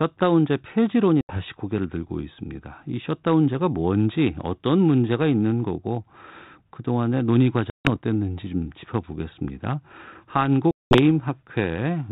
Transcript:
셧다운제 폐지론이 다시 고개를 들고 있습니다. 이 셧다운제가 뭔지 어떤 문제가 있는 거고 그동안의 논의 과정은 어땠는지 좀 짚어보겠습니다. 한국게임학회